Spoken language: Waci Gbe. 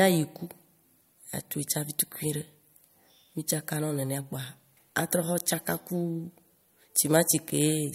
ayiku atu ye tsã vitu vitukui ɖe, mì tsaka nawo nebema kpoa atrɔ xɔ tsaka ku, tsimatsi ke ye